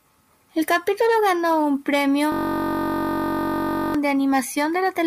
El capítulo ganó un premio de Animación de la